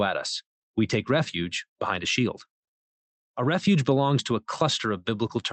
at us, we take refuge behind a shield. A refuge belongs to a cluster of biblical